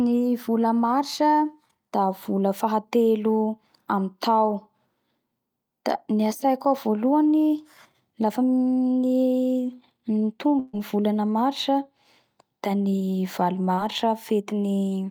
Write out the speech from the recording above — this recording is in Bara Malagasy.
Gny volana Mars koa i e da vola ny hasotro aminay atoy da gnatsaiko ao voalohany ny halafosandra; lafo aby ny raha lafa volana